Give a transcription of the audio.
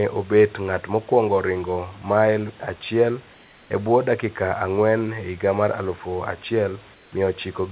obet ng`at mokwongo ringo mael chiel e bwo dakika ang`wen hiha mar aluf achiel mia ochiko